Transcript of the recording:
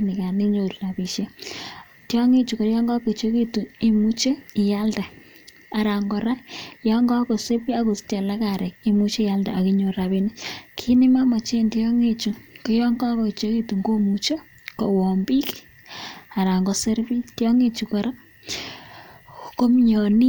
akinyoru rabishek tiangik Chu yangagoechekitun imuche iyalde anan koraa yangakosich arek koimuche iyalde akinyoru rabinik kit nemamachen tiangik Chu koyangagoechekitun komuch Koon bik anan koser bik ako tiangik Chu koraa kobenge